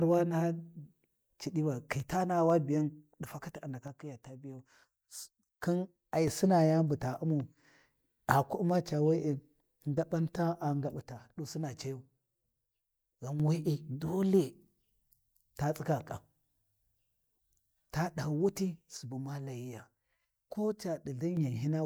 wa naha ciɗi va khi tana’a wa biyan, ɗi fakati a ndaka khiya ta biyau kin ai sina yani buta U’mau a ku U’ma ca we’e ngaɓan tani a ngaɓuta ɗusina cayu, ghan we’e dole ta tsiga ƙam. Ta ɗahi wuti subu ma layiya ko ca ɗi lhin-ghin-hina